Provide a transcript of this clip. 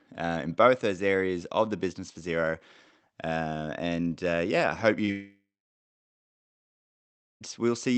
uh, in both those areas of the business for xero. Uh, and uh, yeah, I hope you we'll see